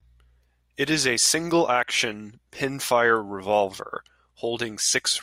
It is a single-action, pinfire revolver holding six